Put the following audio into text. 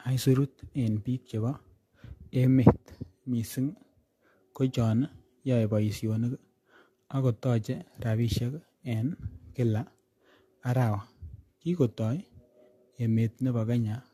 aisurut eng bik chebo emet mising ko chon yae boisyonik akotache rapishek eng Kila arawa ,kikotai emet nebo Kenya